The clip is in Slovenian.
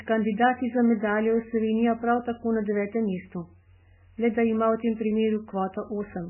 kandidati za medaljo je Slovenija prav tako na devetem mestu, le da ima v tem primeru kvoto osem.